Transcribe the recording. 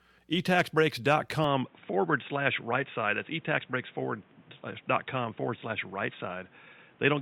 etaxbreaks.com forward slash right side. That's etaxbreaks forward slash dot com forward slash right side. They don't